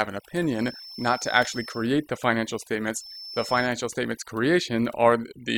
an opinion, not to actually create the financial statements. The financial statements creation are the